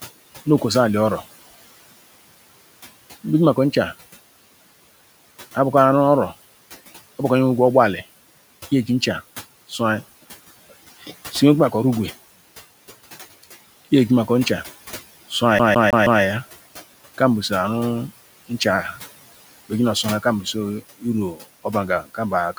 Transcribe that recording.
neh ekuosa ali-oro nbejimako ncha abuko aru oro obu nge weh gu ogbor Ali weh Jimako ncha su-ah werumako igwe weh jimako ncha su-ah ncha beh ji noh osu iru obaga kam bu